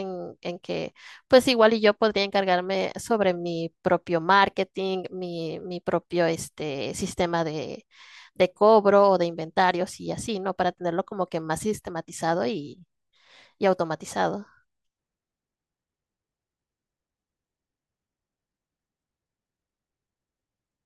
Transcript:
en, en que, pues igual y yo podría encargarme sobre mi propio marketing, mi, mi propio este, sistema de, de cobro o de inventarios y así, ¿no? Para tenerlo como que más sistematizado y, y automatizado.